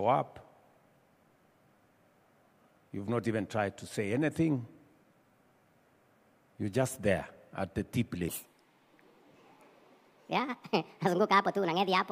up. You've not even tried to say anything. You're just there at the tea place. Yeah, nazunguka hapo tu unang'edhi